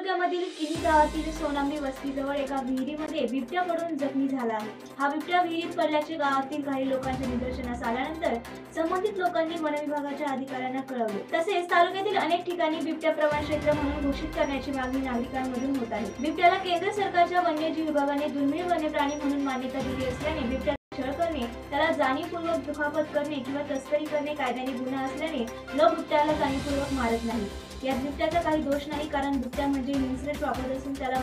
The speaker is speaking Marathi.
तालुक्यामधील किनी गावातील सोनांबी वस्तीजवळ एका विहिरीमध्ये बिबट्या पडून जखमी झाला आहे हा बिबट्या विहिरीत पडल्याचे गावातील काही लोकांच्या निदर्शनास आल्यानंतर संबंधित लोकांनी वनविभागाच्या अधिकाऱ्यांना कळवले तसेच तालुक्यातील अनेक ठिकाणी बिबट्या प्रमाण क्षेत्र म्हणून घोषित करण्याची मागणी नागरिकांमधून होत आहे बिबट्याला केंद्र सरकारच्या वन्यजीव विभागाने दुर्मिळ वन्यप्राणी म्हणून मान्यता दिली असल्याने बिबट्याचा छळ करणे त्याला जाणीवपूर्वक दुखापत करणे किंवा तस्करी करणे कायद्याने गुन्हा असल्याने न बिबट्याला जाणीवपूर्वक मारत नाही या बिबट्याचा काही दोष नाही कारण बिबट्या म्हणजे हिंसरेट वापरत असून त्याला